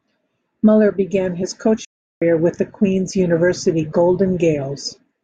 Muller began his coaching career with the Queen's University Golden Gaels.